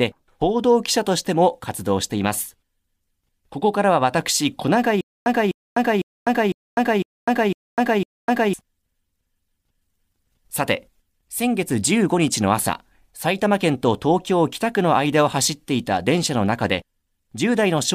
て報道記者としても活動していますここからは私、小永井す。さて、先月15日の朝、埼玉県と東京北区の間を走っていた電車の中で、10代の少